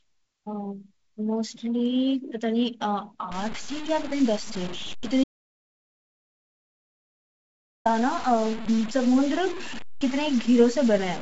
mostly पता नहीं अ, आठ थे या पता नहीं दस थे इतने था ना अ, समुद्र कितने घेरों से बना है